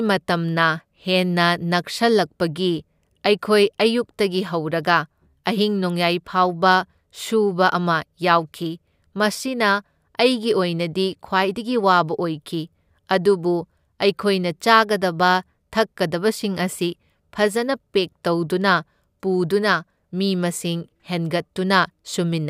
ꯃꯇꯝꯅ ꯍꯦꯟꯅ ꯅꯛꯁꯜꯂꯛꯄꯒꯤ ꯑꯩꯈꯣꯏ ꯑꯌꯨꯛꯇꯒꯤ ꯍꯧꯔꯒ ꯑꯍꯤꯡ ꯅꯣꯡꯌꯥꯏ ꯐꯥꯎꯕ ꯁꯨꯕ ꯑꯃ ꯌꯥꯎꯈꯤ, ꯃꯁꯤꯅ ꯑꯩꯒꯤ ꯑꯣꯏꯅꯗꯤ ꯈ꯭ꯋꯥꯏꯗꯒꯤ ꯋꯥꯕ ꯑꯣꯏꯈꯤ, ꯑꯗꯨꯕꯨ ꯑꯩꯈꯣꯏꯅ ꯆꯥꯒꯗꯕ ꯊꯛꯀꯗꯕꯁꯤꯡ ꯑꯁꯤ ꯐꯖꯅ ꯄꯦꯛ ꯇꯧꯗꯨꯅ ꯄꯨꯗꯨꯅ ꯃꯤ ꯃꯁꯤꯡ ꯍꯦꯟꯒꯠꯇꯨꯅ ꯁꯨꯃꯤꯟꯅꯈꯤ꯫